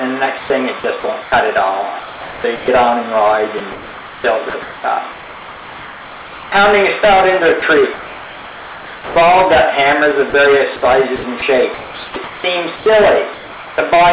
and the next thing it just won't cut at all. And so you get on and ride, and still doesn't cut. Pounding a spout into a tree. We've all got hammers of various sizes and shapes. It seems silly to buy